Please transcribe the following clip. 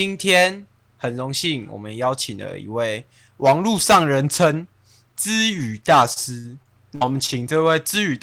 今天很荣幸，我们邀请了一位网络上人称“知语大师”。那我们请这位知语